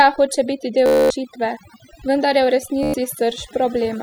hoče biti del rešitve, vendar je v resnici srž problema.